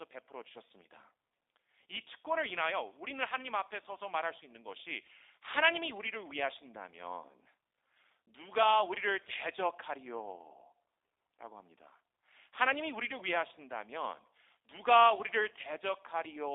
베풀어 주셨습니다. 이 특권을 인하여 우리는 하나님 앞에 서서 말할 수 있는 것이 하나님이 우리를 위하신다면 누가 우리를 대적하리요? 라고 합니다. 하나님이 우리를 위하신다면 누가 우리를 대적하리요?